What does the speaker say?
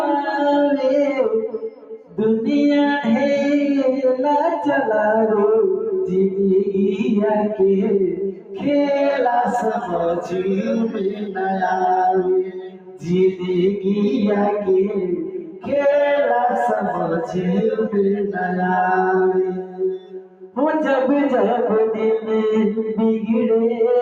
बनावे दुनिया ढेला चला रो जिंदगिया के खेला समझ में नया